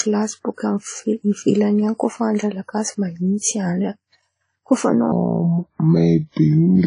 glasy bôka ivelany an̈y kô fa andra la glasy man̈itsy andra. Kô fa an̈ao may be in̈y